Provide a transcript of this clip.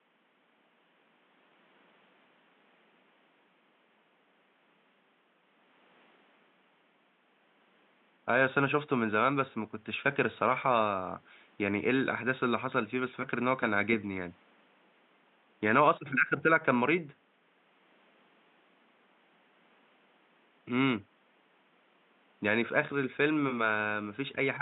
ايوه بس انا شفته من زمان بس ما كنتش فاكر الصراحه يعني ايه الاحداث اللي حصلت فيه بس فاكر ان هو كان عاجبني يعني يعني هو اصلا في الاخر طلع كان مريض امم يعني في اخر الفيلم ما ما فيش اي